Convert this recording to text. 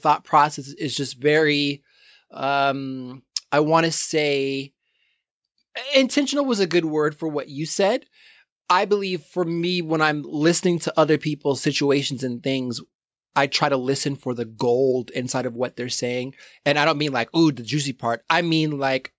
thought process is just very, um, I want to say intentional was a good word for what you said. I believe for me, when I'm listening to other people's situations and things, I try to listen for the gold inside of what they're saying. And I don't mean like, ooh, the juicy part. I mean like